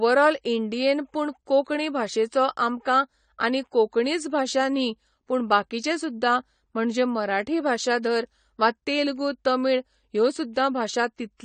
overall इंडियेन पूण कोंकणी भाशेचो आमकां आनी कोंकणीच भाशा न्ही पूण बाकीचे सुद्दां म्हणजे मराठी भाशा धर वा तेलगू तमीळ ह्यो सुद्दां भाशा तितल्याच